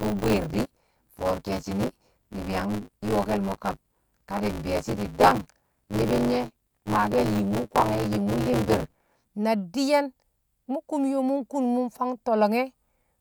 tṵṵ bwi̱i̱r di̱ fo̱o̱r ke̱e̱shi̱ ni̱bi̱ yang yo̱o̱kel kab, ka di̱ mbi̱yo̱shi̱ di̱ dang ni̱bi̱l nye̱ maake̱l yim wṵ kwange̱ yim wṵ li̱mbi̱r na di̱ye̱n mṵ kumyo mṵ nkun mṵ mFang to̱lo̱nge̱